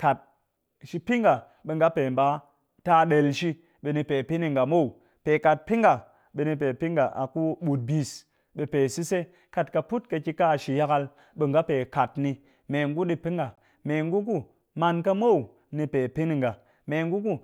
kat shi pɨ nga ɓe nga pe mba ta ɗel shi, ɓe ni pe pɨ ni nga muw ɓe kat pɨ nga ɓe ni pe pɨ nga a ku ɓut bis, ɓe pe sise, kat ƙɨ put ka ƙɨ ki a shi yakal ɓe nga pe kat ni mee ngu ɗi pɨ nga, mee nguku maan ka muw ni pe pɨ ni nga mee ngu ku